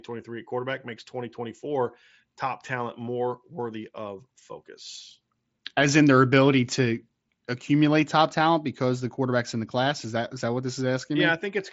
2023 at quarterback makes 2024 top talent more worthy of focus? As in their ability to accumulate top talent because the quarterback's in the class? Is that is that what this is asking? Yeah, me? I think it's